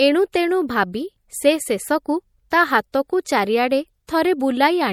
ଏଣୁତେଣୁ ଭାବି ସେ ଶେଷକୁ, ତା’ ହାତକୁ ଚାରିଆଡ଼େ ଥରେ ବୁଲାଇ